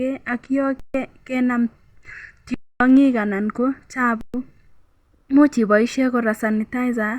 ak yon, yokenam tiongik anan ko chabuk. Imuch iboisie kora sanitizer